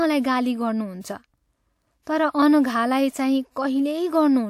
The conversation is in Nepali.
मलाई गाली गर्नुहुन्छ तर अनघालाई चाहिँ कहिल्यै गर्नुहुन्न?